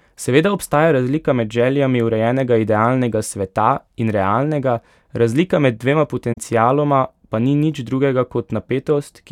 Seveda obstaja razlika med željami urejenega idealnega sveta in realnega, razlika med dvema potencialoma pa ni nič drugega kot napetost,